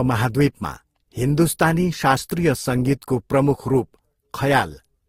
उपमहाद्वीपमा हिन्दुस्तानी शास्त्रीय सङ्गीतको प्रमुख रूप खयाल